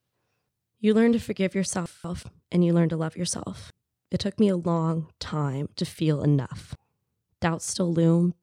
You learn to forgive yourself and you learn to love yourself. It took me a long time to feel enough. Doubts still loom,